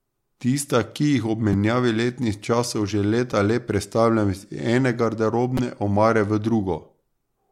Tista, ki jih ob menjavi letnih časov že leta le prestavljam iz ene garderobne omare v drugo.